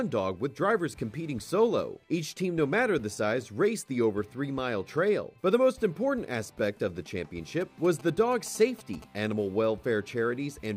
dog with drivers competing solo. Each team, no matter the size, raced the over 3 mile trail. But the most important aspect of the championship was the dog's safety. Animal welfare charities and